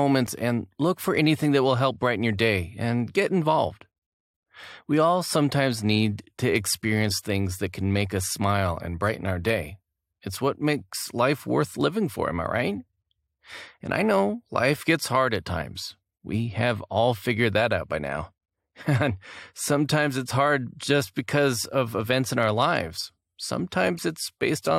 moments and look for anything that will help brighten your day and get involved. We all sometimes need to experience things that can make us smile and brighten our day. It's what makes life worth living for, am I right? And I know life gets hard at times. We have all figured that out by now. And sometimes it's hard just because of events in our lives. Sometimes it's based